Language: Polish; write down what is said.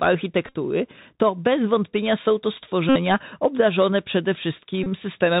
architektury, to bez wątpienia są to stworzenia obdarzone przede wszystkim systemem